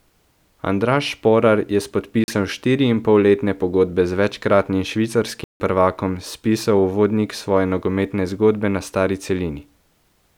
Andraž Šporar je s podpisom štiriinpolletne pogodbe z večkratnim švicarskim prvakom spisal uvodnik svoje nogometne zgodbe na stari celini.